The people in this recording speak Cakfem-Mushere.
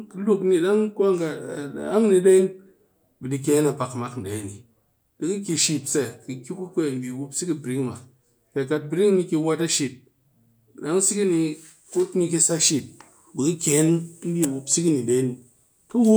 luk ni dang kwa nga deng ni be ɗe ken a pak mak nde ni ɗe ki shit se ki ku bi wup se brin mak pe kat brin ni kɨ wat yi shit dang shihi ni kut ni sah yi shit bi ken bi wup sihi ni nde ni kɨ